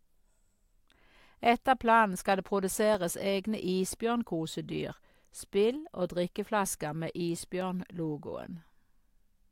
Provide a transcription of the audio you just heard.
Etter planen skal det produseres egne isbjørnkosedyr, spill og drikkeflasker med isbjørnlogoen.